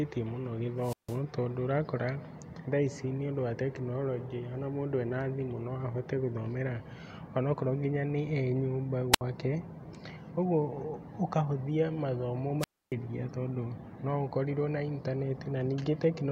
mũno gĩthomo tondũ ũrakora thaa ici nĩũndũ wa tekinoronjĩ ona mũndũ ena thimũ no ahoete gũthomera ona korwo nĩ e nyũmba gwake, ũguo ũkahũthia mathomo makĩrĩa tondũ no ũkorirwo na intaneti. Na ningĩ tekinoronjĩ